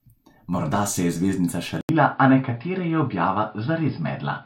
Morda se je zvezdnica šalila, a nekatere je objava zares zmedla.